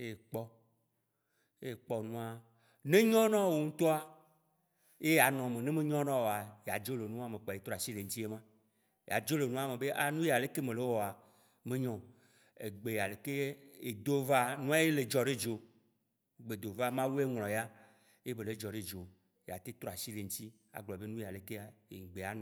ekpɔ, ne ekpɔ nua, ne enyo na wò ŋtɔa ye anɔ me, ne menyo na wò oa, ya dzo le nu ma me kpoa etrɔ asi le eŋtie ma. Yea dzo le nua me be, ah nu ya leke me le wɔa, me nyo o. Egbe ya leke ye e do va, nua ye le dzɔ ɖe dzi wò, gbedova mawu ye ŋlɔ eya, ye be le dzɔ ɖe dziwo, ya tem trɔ asi le eŋti agblɔ be nu ya lekea, yi gba ya